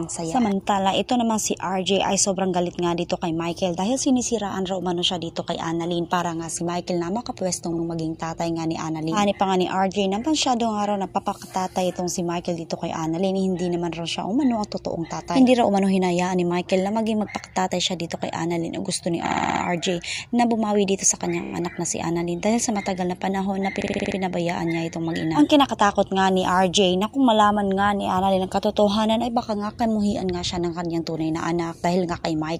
ang saya. Samantala ito naman si RJ ay sobrang galit nga dito kay Michael dahil sinisiraan raw umano siya dito kay Annalyn para nga si Michael na makapwestong maging tatay nga ni Annalyn. Ani pa nga ni RJ na pansyado nga raw napapakatatay itong si Michael dito kay Annalyn hindi naman raw siya umano ang totoong tatay. Hindi raw umano hinayaan ni Michael na maging magpakatatay siya dito kay Annalyn o gusto ni RJ na bumawi dito sa kanyang anak na si Annalyn dahil sa matagal na panahon na pinabayaan niya itong kang mag-ina. Ang kinakatakot nga ni RJ na kung malaman nga ni Annalyn ang katotohanan ay baka nga kamuhian nga siya ng kanyang tunay na anak dahil nga kay